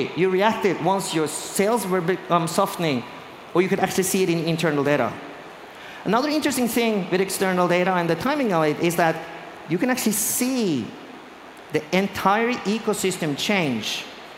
you reacted once your sales were um, softening, or you could actually see it in internal data. Another interesting thing with external data and the timing of it is that you can actually see the entire ecosystem change